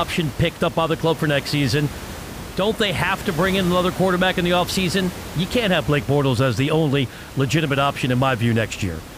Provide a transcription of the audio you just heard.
option picked up by the club for next season, don't they have to bring in another quarterback in the offseason? You can't have Blake Bortles as the only legitimate option, in my view, next year.